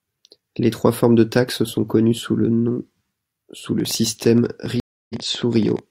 Les trois formes de taxes sont connues sous le nom sous le système ritsuryō.